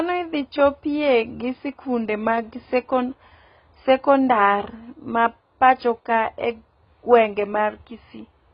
idhi chopie gi sikunde mag seknadar ma pachoka e gwenge mar kisii